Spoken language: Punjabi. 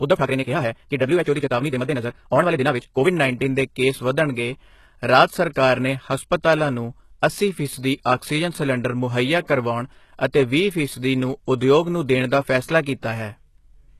ਉਧਵ ਠਾਕਰੇ ਨੇ ਕਿਹਾ ਹੈ ਕਿ ਡਬਲਯੂਐੱਚਓ ਦੀ ਚੇਤਾਵਨੀ ਦੇ ਮੱਦੇਨਜ਼ਰ, ਆਉਣ ਵਾਲੇ ਦਿਨਾਂ ਵਿੱਚ ਕੋਵਿਡ ਉੱਨੀ ਦੇ ਕੇਸ ਵਧਣਗੇ, ਰਾਜ ਸਰਕਾਰ ਨੇ ਹਸਪਤਾਲਾਂ ਨੂੰ ਅੱਸੀ ਫ਼ੀਸਦੀ ਆਕਸੀਜਨ ਸਿਲੰਡਰ ਮੁਹੱਈਆ ਕਰਾਉਣ ਅਤੇ ਵੀਹ ਫ਼ੀਸਦੀ ਨੂੰ ਉਦਯੋਗ ਨੂੰ ਦੇਣ ਦਾ ਫੈਸਲਾ ਕੀਤਾ ਹੈ।